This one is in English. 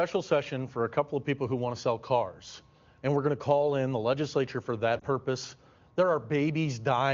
special session for a couple of people who want to sell cars, and we're going to call in the legislature for that purpose. There are babies dying